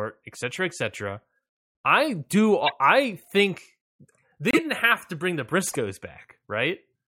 etc., etc. I do. I think they didn't have to bring the Briscoes back, right?